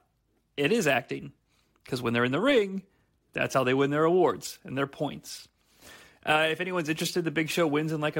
it is acting because when they're in the ring that's how they win their awards and their points uh, if anyone's interested the big show wins in like a